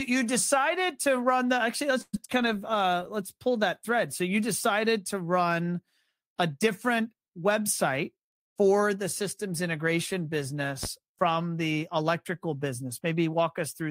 you decided to run the actually let's just kind of uh let's pull that thread. So you decided to run a different website for the systems integration business from the electrical business? Maybe walk us through